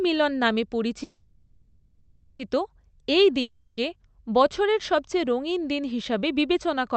মিলন" নামে পরিচিত এই বছরের সবচেয়ে রঙিন দিন হিসাবে বিবেচনা